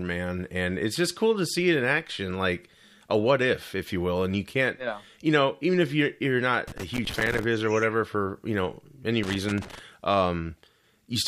Man, and it's just cool to see it in action, like a what if, if you will. And you can't, yeah. you know, even if you're you're not a huge fan of his or whatever for you know any reason, um, you still